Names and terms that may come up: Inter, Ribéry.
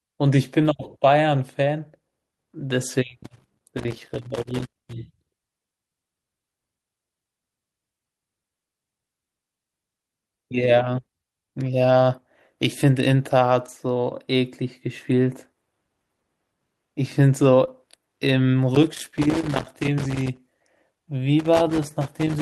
Und ich bin auch Bayern-Fan, deswegen bin ich Ribéry. Ja, ja. Ich finde, Inter hat so eklig gespielt. Ich finde so im Rückspiel, nachdem sie, wie war das, nachdem sie